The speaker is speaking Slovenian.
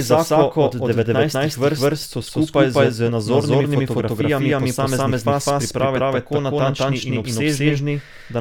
za vsako od devetnajstih vrst so skupaj z nazornimi fotografijami posameznih faz priprave tako natančni in obsežni,